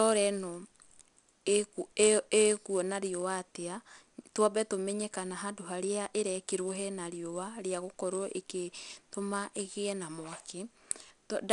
Solar ĩno ĩkuona riũa atĩa, twambe tũmenye kana handũ harĩa ĩrekĩrwo hena riũa rĩa gũkorwo ĩgĩtũma ĩgĩe na mwaki,